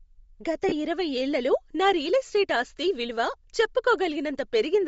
గత ఇరవై ఏళ్ళలో నా రియల్ ఎస్టేట్ ఆస్తి విలువ చెప్పుకోగలిగినంత పెరిగిందని